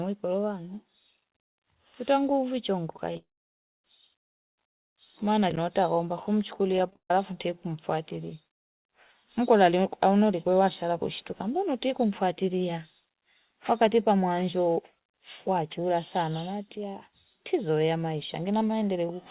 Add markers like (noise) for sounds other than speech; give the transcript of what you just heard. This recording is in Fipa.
wikolo wangu. Tutangu uvichongu kai. (noise) Mana nota iombwa nchukulie poa. Alafu ite kumfuatiria. mkolanulo we shara kumstukia mbona utaki kumfatilia (noise) hapa toka mwanzoo wachula sana watia kuzoea maisha kuna maendeleo